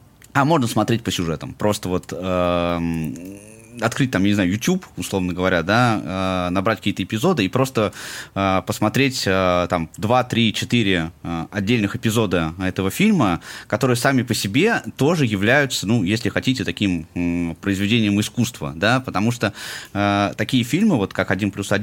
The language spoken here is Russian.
А можно смотреть по сюжетам. Просто вот... Э, открыть там, я не знаю, YouTube, условно говоря, да, э, набрать какие-то эпизоды и просто э, посмотреть э, там 2, 3, 4 э, отдельных эпизода этого фильма, которые сами по себе тоже являются, ну, если хотите, таким э, произведением искусства, да, потому что э, такие фильмы, вот как «Один плюс